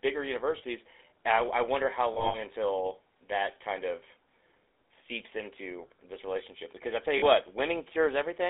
bigger universities. I, I wonder how long until that kind of seeps into this relationship. Because I tell you what, winning cures everything,